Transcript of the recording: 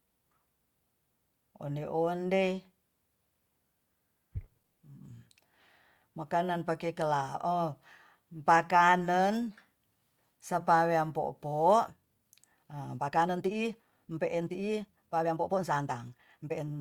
onde-onde makanan pake kelao pakanen sapawean po'po pakanen tii empeen tii pawean po'po santan empeen